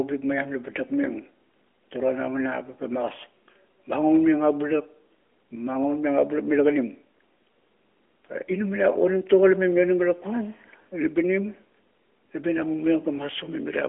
ma ngonmeng abulup mila kanim. Pa inamaniap onim togo lame mionama lakuan, libinim, leba ina mumiong ga masaumeng mirie